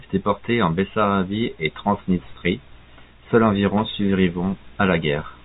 déportés en Bessarabie et Transnistrie, seuls environ survivront à la guerre.